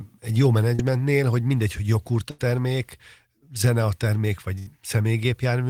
egy jó menedzsmentnél, hogy mindegy, hogy jogurt a termék, zene a termék, vagy személygépjármű,